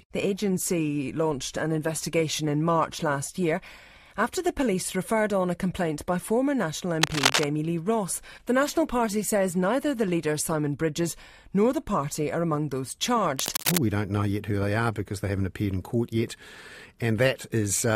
The agency launched an investigation in March last year after the police referred on a complaint by former National MP Jami-Lee Ross. The National Party says neither the leader, Simon Bridges, nor the party are among those charged. Well, we don't know yet who they are because they haven't appeared in court yet, and that is uh,